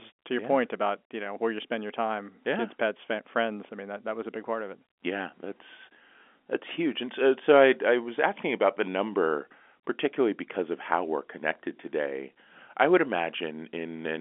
to your yeah. point about you know where you spend your time yeah. kids pets fa- friends i mean that, that was a big part of it yeah that's that's huge and so, so I, I was asking about the number particularly because of how we're connected today i would imagine in an